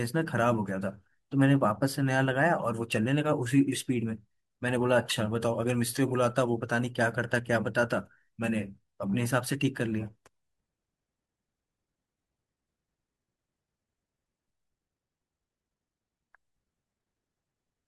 condenser खराब हो गया था तो मैंने वापस से नया लगाया और वो चलने लगा उसी स्पीड में मैंने बोला अच्छा बताओ अगर मिस्त्री को बुलाता वो पता नहीं क्या करता क्या बताता मैंने अपने हिसाब से ठीक कर लिया